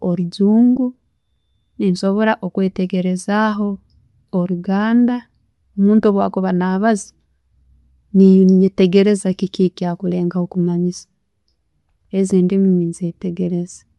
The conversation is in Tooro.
orujungu, ninsobora okwetegereza aho oruganda, omuntu bwakuba nabaaza, nenyetekereza kiki kyakulengaho kumanyisa. Ezo endiimi nenzetegereza.